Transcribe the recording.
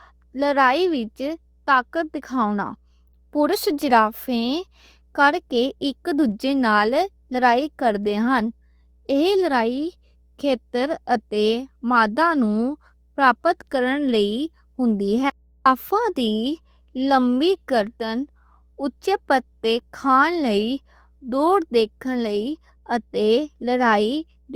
لڑائی وچ طاقت دکھاؤنا۔ پرش زرافے کڈ کے اک دوجے نال لڑائی کردے نیں۔ ایہ لڑائی کھیتراں اتے ماداں نوں پرابت کرن لئی ہندی ہے۔ اَنہاں دی لمی گردن اونچے پتے کھان لئی، دور دیکھن لئی اتے لڑائی